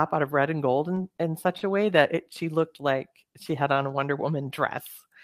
out of red and gold in, in such a way that it, she looked like she had on a Wonder Woman dress